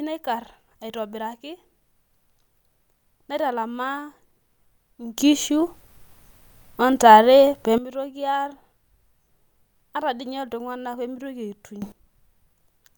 naikar aitobiraki naitalamaa nkishu ontare pemitoki aar ataa ninye ltunganak pemitoki aituny